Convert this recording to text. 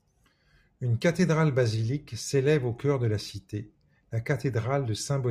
Une cathédrale-basilique s'élève au cœur de la cité, la cathédrale de